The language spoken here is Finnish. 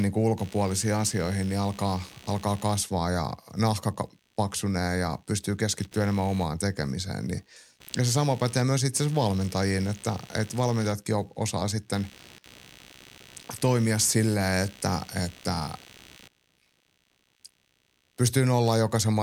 niin ulkopuolisiin asioihin, niin alkaa, alkaa kasvaa ja nahka paksunee ja pystyy keskittyä enemmän omaan tekemiseen, niin – ja se sama pätee myös itse asiassa valmentajiin, että, että valmentajatkin osaa sitten toimia silleen, että, että pystyy olla jokaisen